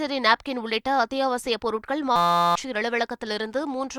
napkin உள்ளிட்ட அத்தியாவசிய பொருட்கள் ஆட்சியர் அலுவலகத்திலிருந்து மூன்று